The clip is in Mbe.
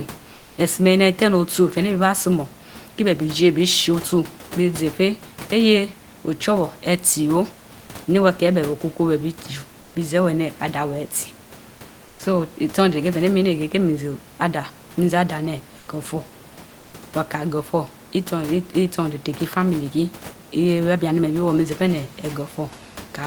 esumonii eten osu fenii baa sumor, kii beh bii jeh, bishi oysu bii zeh beh, eeyeh! ochowor etsii o neh weh keh ebeheh okukor weh bii ahrii bizey eweh- eneh Adaa weh tsi so itso rite keh feh neh mineriko keh min zeh adaa, mon zeh adaa neh gorfor, wakar gorfor itsan ereh, itson riteh kii famili kii eeeh yebiani meh bii wor nzeh feh neh agor for